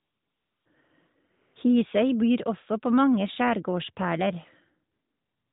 Hisøy byr også på mange skjærgårdsperler.